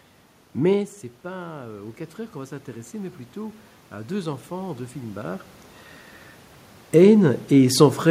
Mais c'est pas euh, aux quatre frères qu'on va s'intéresser, mais plutôt à deux enfants de Finbar, Anne et son frère